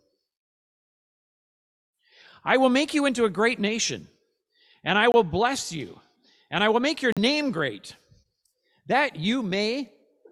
I will make you into a great nation, and I will bless you, and I will make your name great, that you may